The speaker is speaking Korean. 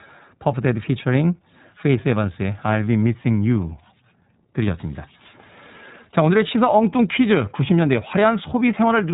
퍼프 데드 피처링 페이스 에반스의 I'll Be Missing You 들으셨습니다. 자, 오늘의 시사 엉뚱 퀴즈. 90년대 화려한 소비 생활을